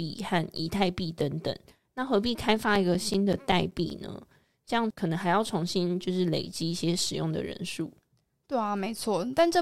币和以太币等等，那何必开发一个新的代币呢？这样可能还要重新就是累积一些使用的人数。对啊，没错。但这